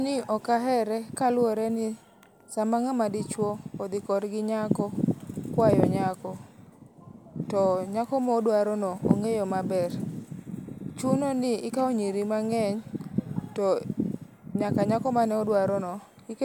ok ahere kaluwore ni sama ng'ama dichuo odhi kor gi nyako kwayo nyako, to nyako ma odwarono ong'eyo maber. Chuno ni ikawo nyiri mang'eny, nyaka nyako mane odwarono,